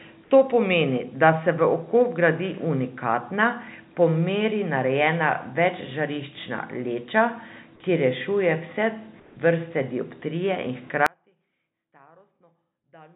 To pomeni, da se v oko vgradi unikatna, po meri narejena večžariščna leča, ki rešuje vse vrste dioptrije in hkrati